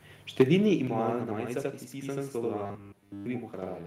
Številni imajo na majicah izpisan slogan Ljubimo kralja.